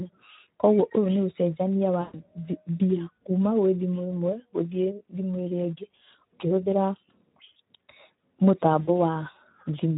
Koguo ũyũ nĩ ũcenjania wa mbia kuma kũrĩ thimũ ĩmwe gũthiĩ kũrĩ thimũ ĩrĩa ingĩ ũkĩhũthĩra mũtambo wa thimũ.